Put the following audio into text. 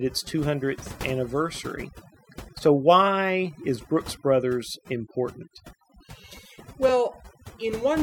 its 200th anniversary. So, why is Brooks Brothers important? Well, in one